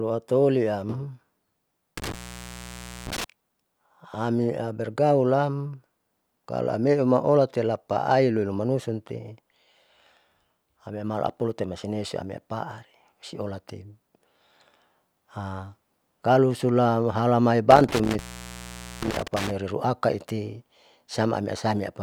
ataoliam ami abergaulam kalamemang aolatilapaai lomanusa loite aloima apulu loisinei siamne mapaat husiolati kalosula auhalami ruakaite sami asami